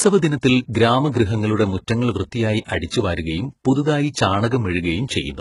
ഉത്സവദിനത്തിൽ ഗ്രാമഗൃഹങ്ങളുടെ മുറ്റങ്ങൾ വൃത്തിയായി അടിച്ചുവാരുകയും പുതുതായി ചാണകം മെഴുകുകയും ചെയ്യുന്നു.